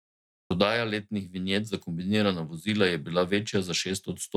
Prodaja letnih vinjet za kombinirana vozila je bila večja za šest